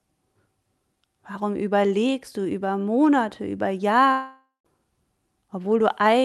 Warum überlegst du über Monate, über Jahre, obwohl du